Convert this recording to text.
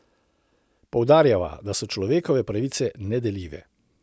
Poudarjava, da so človekove pravice nedeljive.